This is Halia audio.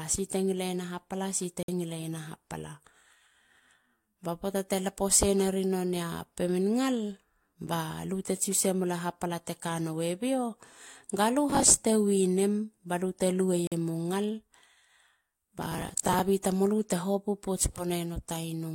si te ngileiena hapala. ba poata te lapo sei neri nonei a pemin ngal. balute choose mula happala tekane bio. galu haste winim,. bbalute lue iemu ngal. ba tabi tamulu te hopu pouts poneiena u